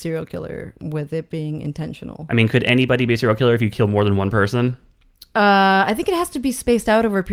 serial killer with it being intentional. I mean, could anybody be a serial killer if you kill more than one person? Uh, I think it has to be spaced out over a